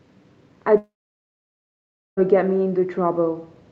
I will get me into trouble